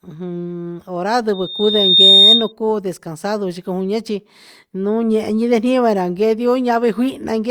ujun hora sivɨ cuu ndeguee un cuu descansado yico yunexi un ehen ive gio nde ra guio avi fuihna nanguee